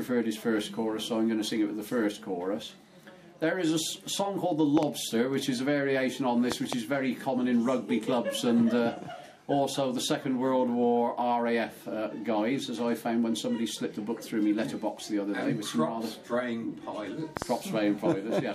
preferred his first chorus, so I'm going to sing it with the first chorus. There is a song called The Lobster, which is a variation on this, which is very common in rugby clubs and uh, also the Second World War RAF uh, guys, as I found when somebody slipped a book through me letterbox the other day. And with some rather... spraying pilots. Crop spraying pilots, yes,